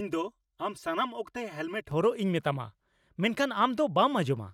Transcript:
ᱫᱚ ᱟᱢ ᱥᱟᱱᱟᱢ ᱚᱠᱛᱮ ᱦᱮᱞᱢᱮᱴ ᱦᱚᱨᱚᱜ ᱤᱧ ᱢᱮᱛᱟᱢᱟ, ᱢᱮᱱᱠᱷᱟᱱ ᱟᱢ ᱫᱚ ᱵᱟᱢ ᱟᱸᱡᱚᱢᱼᱟ ᱾